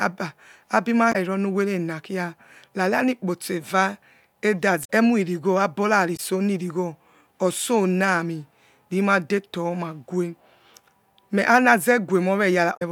abimara revonu were nakis rariamkpotso eus edazadeto emoirigho rege abirotakitso virigho otso na amie romadetor magy e anazeguemon weyana